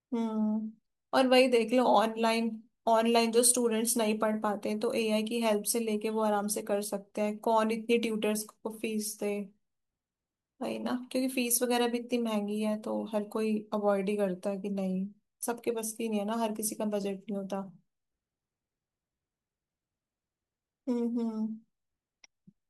हम्म और वही देख लो ऑनलाइन ऑनलाइन जो स्टूडेंट्स नहीं पढ़ पाते हैं, तो एआई की हेल्प से लेके वो आराम से कर सकते हैं कौन इतनी ट्यूटर्स को फीस दे वही ना क्योंकि फीस वगैरह भी इतनी महंगी है तो हर कोई अवॉइड ही करता है कि नहीं सबके बस की नहीं है ना हर किसी का बजट नहीं होता हम्म हम्म